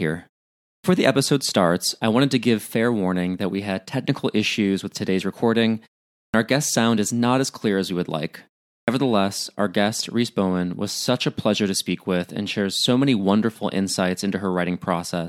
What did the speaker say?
here. Before the episode starts, I wanted to give fair warning that we had technical issues with today's recording, our guest sound is not as clear as we would like. Nevertheless, our guest, Rhys Bowen, was such a pleasure to speak with and shares so many wonderful insights into her writing process